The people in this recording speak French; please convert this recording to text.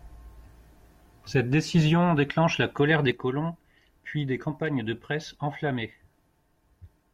Cette décision déclenche la colère des colons, puis des campagnes de presse enflammées.